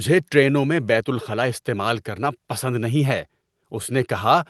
ٹرینوں میں بیت الخلا استعمال کرنا پسند نہیں ہے، اس نے کہا،